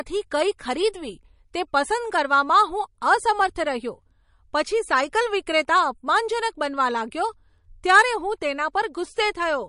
કઈ ખરીદવી તે પસંદ કરવામાં હું અસમર્થ રહ્યો પછી સાઈકલ વિક્રેતા અપમાનજનક બનવા લાગ્યો ત્યારે હું તેના પર ગુસ્સે થયો.